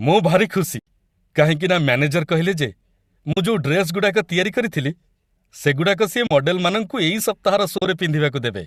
ମୁଁ ଭାରି ଖୁସି, କାହିଁକିନା ମ୍ୟାନେଜର କହିଲେ ଯେ ମୁଁ ଯୋଉ ଡ୍ରେସ୍‌ଗୁଡ଼ାକ ତିଆରି କରିଥିଲି, ସେଗୁଡ଼ାକ ସିଏ ମଡ଼େଲମାନଙ୍କୁ ଏଇ ସପ୍ତାହର ଶୋ'ରେ ପିନ୍ଧିବାକୁ ଦେବେ ।